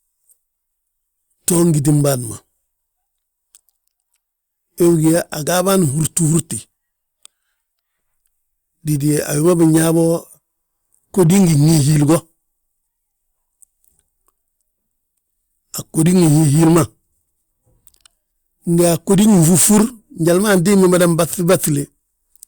bton gitin bâan ma, we gi yaa a bân húrti húrti; Titi gi ma binyaa bo ghódin ginhihiili go, a ghódin ginhihiili ma. Ngi a ghódin ginfúfur njali ma antimbi mada baŧibaŧile.